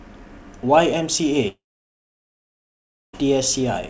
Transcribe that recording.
Y M C A T S C I